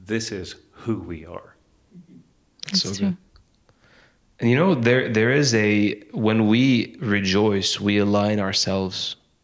this is who we are. That's so true. good you know there there is a when we rejoice we align ourselves